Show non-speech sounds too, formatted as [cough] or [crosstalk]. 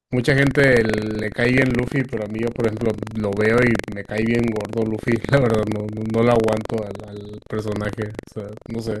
Mucha gente le cae bien Luffy, pero a mí yo, por ejemplo, lo veo y me cae bien gordo Luffy. [laughs] La verdad, no, no, no lo aguanto al, al personaje. O sea, no sé.